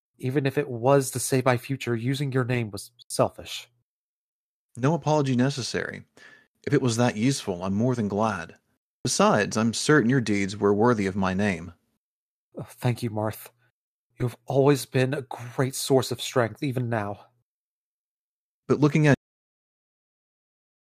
Even if it was to save my future, using your name was selfish. No apology necessary. If it was that useful, I'm more than glad. Besides, I'm certain your deeds were worthy of my name. Oh, thank you, Marth. You have always been a great source of strength, even now. But looking at